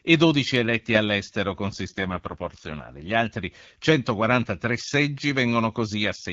e 12 eletti all'estero con sistema proporzionale. Gli altri 143 seggi vengono così